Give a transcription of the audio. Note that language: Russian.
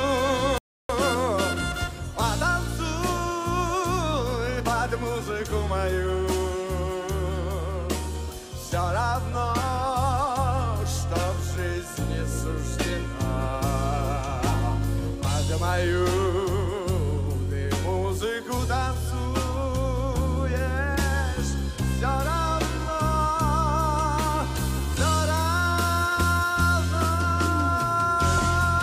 Потанцуй под музыку мою, все равно, что в жизни суждено. Под мою